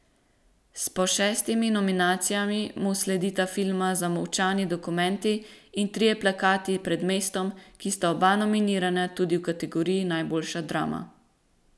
S po šestimi nominacijami mu sledita filma Zamolčani dokumenti in Trije plakati pred mestom, ki sta oba nominirana tudi v kategoriji najboljša drama.